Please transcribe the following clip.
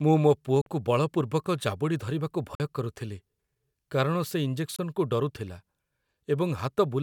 ମୁଁ ମୋ ପୁଅକୁ ବଳପୂର୍ବକ ଜାବୁଡ଼ି ଧରିବାକୁ ଭୟ କରୁଥିଲି କାରଣ ସେ ଇଞ୍ଜେକ୍‌ସନ୍‌କୁ ଡରୁଥିଲା ଏବଂ ହାତ